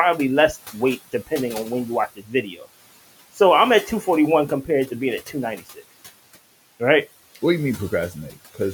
probably less weight depending on when you watch this video. So I'm at 241 compared to being at 296. Right? What do you mean procrastinate? Because